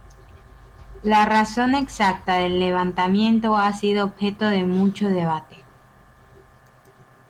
La razón exacta del levantamiento ha sido objeto de mucho debate.